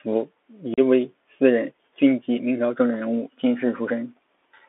府仪卫司人，军籍，明朝政治人物、进士出身。